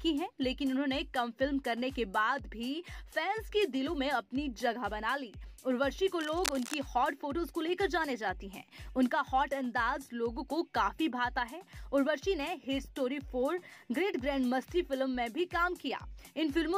की है लेकिन उन्होंने कम फिल्म करने के बाद भी फैन फैंस के दिलों में अपनी जगह बना ली उर्वशी को लोग उनकी हॉट फोटोज को लेकर जाने जाती हैं उनका हॉट अंदाज लोगों को काफी भाता है उर्वशी ने hate story four great grand Masti film में भी काम किया इन फिल्मों